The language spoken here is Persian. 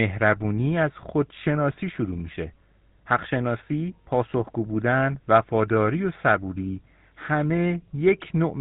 مهربونی از خودشناسی شروع میشه حقشناسی، پاسخگو بودن، وفاداری و صبوری همه یک نوع